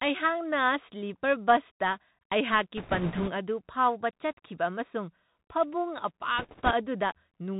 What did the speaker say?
ꯑꯩꯍꯥꯛꯅ ꯁ꯭ꯂꯤꯄꯔ ꯕꯁꯇ ꯑꯩꯍꯥꯛꯀꯤ ꯄꯟꯊꯨꯡ ꯑꯗꯨ ꯐꯥꯎꯕ ꯆꯠꯈꯤꯕ ꯑꯃꯁꯨꯡ ꯐꯃꯨꯡ ꯑꯄꯥꯛꯄ ꯑꯗꯨꯗ